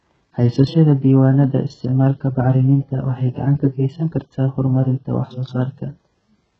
Haysashada diiwaannada isticmaalka bacriminta waxay gacan ka geysan kartaa horumarinta wax soo saarka.